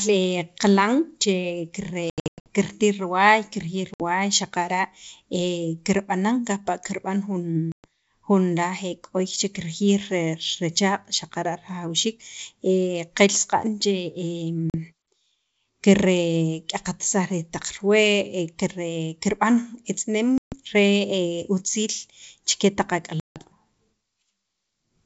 qilan che kire kirtij riwaay, kirjiyij riwaay xaqara' kirb'anan kajpa' kirb'an jun, jun laj k'oy che kirjiyij re rechaaq', xaqara' rajawxiik qil saqa'n che kire kirk'iyaqatsay riij taq riwe' kirb'an etz'eneem re utziil che taq ak'alaab'.